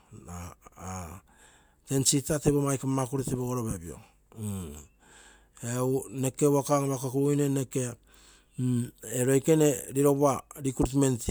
ten sheeter tee pogomma aike makuro tee pogoro pepio. Egu work an-apokogiguine neke ee ioikene rilogupa recruitment,